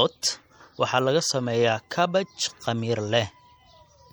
waxaa laga sameeyaa kaabaj khamiir leh.